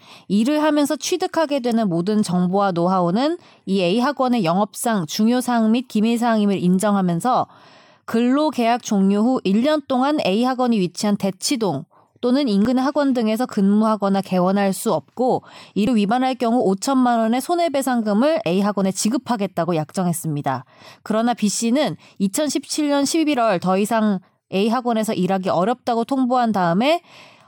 일을 하면서 취득하게 되는 모든 정보와 노하우는 이 A 학원의 영업상 중요사항 및 기밀사항임을 인정하면서 근로계약 종료 후 1년 동안 A 학원이 위치한 대치동 또는 인근 학원 등에서 근무하거나 개원할 수 없고 이를 위반할 경우 5천만 원의 손해배상금을 A 학원에 지급하겠다고 약정했습니다. 그러나 B 씨는 2017년 11월 더 이상 A 학원에서 일하기 어렵다고 통보한 다음에